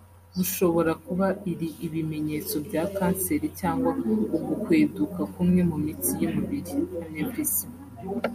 bushobora kuba iri ibimenyetso bya canser cyangwa ugukweduka k’umwe mu minsi y”umubiri (anevrisme)